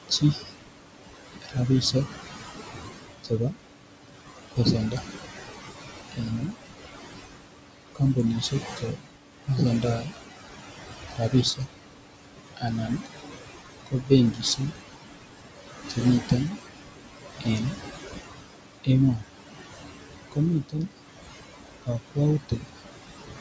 chi rapishek chebo besendo en kampunishek che besendoi rapishek anan ko benkishek chemiten en emoni komiten kakwoutik